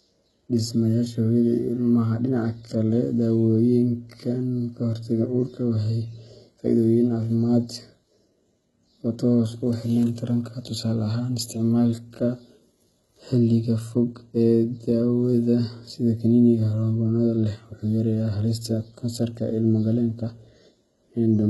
iyo dhimashada hooyada iyo ilmaha. Dhinaca kale, dawooyinka ka hortagga uurka waxay leeyihiin faa’iidooyin caafimaad oo aan toos ugu xirnayn taranka. Tusaale ahaan, isticmaalka xilliga fog ee dawada sida kaniiniga hormoonnada leh wuxuu yareeyaa halista kansarka ilmo galeenka